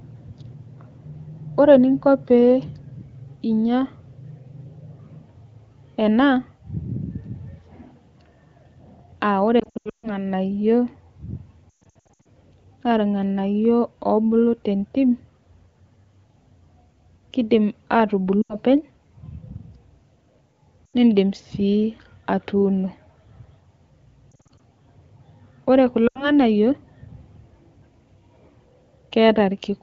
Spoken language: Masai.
Ore eninko pee inyia ena, aa ore kulo nganayio naa irnganayio oobulu tentim, nidim sii atuuno. ore kulo nganayio keeta irkiku,